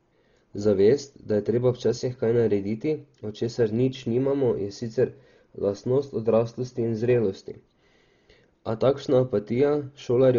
Zavest, da je treba včasih kaj narediti, od česar nič nimamo, je sicer lastnost odraslosti in zrelosti, a takšna apatija šolarjev